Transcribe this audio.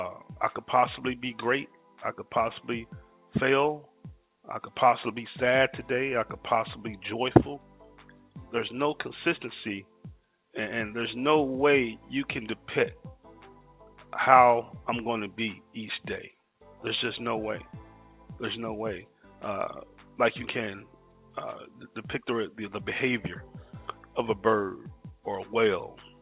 I could possibly be great. I could possibly fail. I could possibly be sad today. I could possibly be joyful. There's no consistency, and, and there's no way you can depict how I'm going to be each day. There's just no way. There's no way. Uh, like you can uh, depict the, the, the behavior of a bird or a whale,